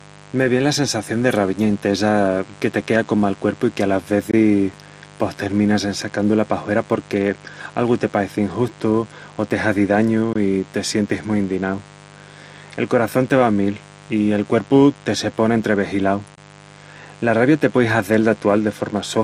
Me vien la sensación de raviña intesa que te quea con mal cuerpu i que alas vezis... pos... terminas en sacandu-la pahuera porque algu te paeci injustu o te hazi dañu i te sientis mu indinau... El coraçón te va a mil i el cuerpu te se pon entrebejilau. La ravia te puei hazel d'atual de horma